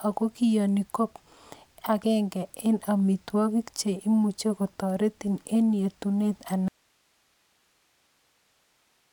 ako kiyoni ko akenge en amitwogik che imuche kotoretin en yetunet anan